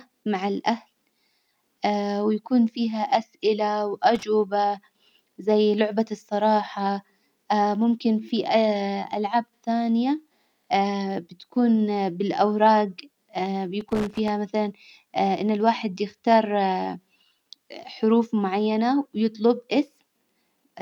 مع الأهل ويكون فيها أسئلة وأجوبة، زي لعبة الصراحة ممكن في ألعاب ثانية بتكون بالأوراج بيكون فيها مثلا إن الواحد يختار حروف معينة ويطلب إسم